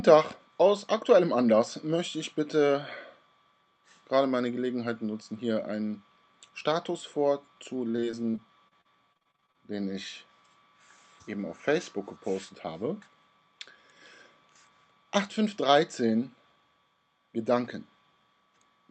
Tag. Aus aktuellem Anlass möchte ich bitte gerade meine Gelegenheit nutzen, hier einen Status vorzulesen, den ich eben auf Facebook gepostet habe. 8513 Gedanken